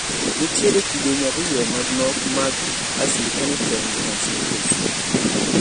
Nitiere kidieny ariyo mag nok mar acylcarnitine translocase.